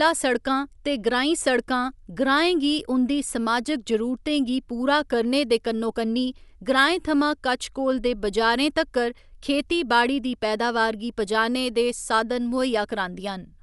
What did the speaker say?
सड़कां ते ग्राईं सड़कां ग्राएं गी उं'दी समाजिक जरूरतें गी पूरा करने दे कन्नो कन्नी ग्राएं थमां कच्छ कोल दे बजारें तक्कर खेतीबाड़ी दी पैदावार गी पजाने दे साधन मुहैया करांदियां न।